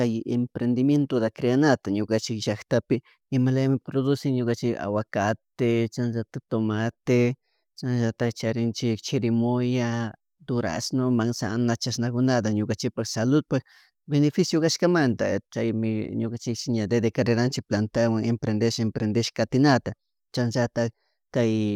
Kay emprendimientota creanata ñukanchik llaktapi imalayami producen ñukanchik aguacate, chashnata tomate, chashnata charinchik chirimoya, durazno, manzana, chashnakunata ñukanchikpak saludpak beneficio kashkamanta chaymi ñukanchish ña dedicarirkanchik platawan emprendesh emprendish katinata chashnallata kay